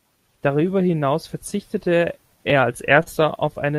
Darüber hinaus verzichtete er als Erster auf eine